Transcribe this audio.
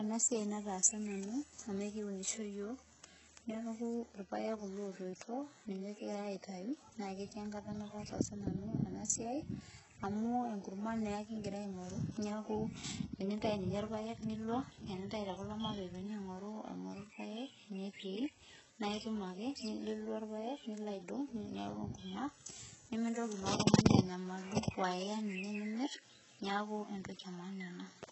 ena siai natasaka nanu amu ekiwunisho iyiok neeku irpaek kulo otoito ninche egirai aitau naa ketii naa kaikashie sinanu ena siai amu enkurna naa kigira aing'oru neeku tenintayu ninye irpaek nilo tekulo mapepeni aing'oru irpaek netii naa etum ake irpaek nilo aidong neeku enkurma nimintoki naa oltung'ani anyamalu oo eyaaa naa nimir neeku entoki emaana ena